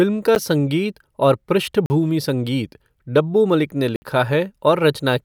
film का संगीत और पृष्ठभूमि संगीत डब्बू मलिक ने लिखा है और रचना